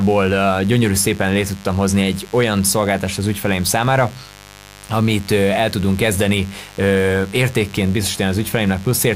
gyönyörű szépen létre tudtam hozni egy olyan szolgáltást az ügyfeleim számára, amit el tudunk kezdeni értékként, biztosítani az ügyfeleimnek plusz